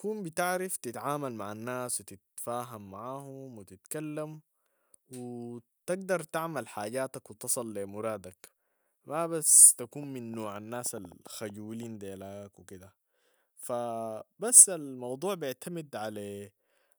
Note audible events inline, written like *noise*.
تكون بتعرف تتعامل مع الناس و تتفاهم معاهم و تتكلم و تقدر تعمل حاجاتك و تصل لي مرادك، ما بس تكون من نوع الناس الخيولين ديلاك وكده ف- *hesitation* بس الموضوع بعتمد على